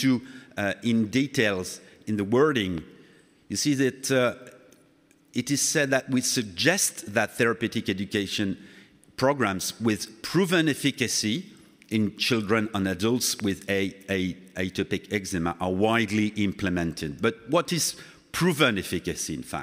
into in details in the wording, you see that it is said that we suggest that therapeutic education programs with proven efficacy in children and adults with a, a, atopic eczema are widely implemented. But what is proven efficacy, in